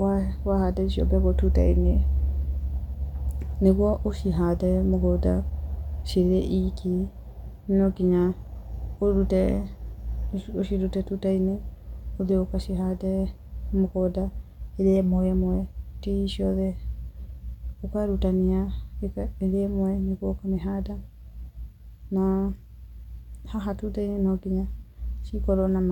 wahanda icio mbegu tuta-inĩ niguo ũcihande mũgũnda cirĩ iki nonginya ũcirute tuta-inĩ ũthĩĩ ũgacihande mũgũnda ĩrĩ ĩmwe ĩmwe iciothe, ũkarutania ĩrĩ ĩmwe nĩguo ũkamĩhanda na haha tuta-inĩ nonginya cikorwo na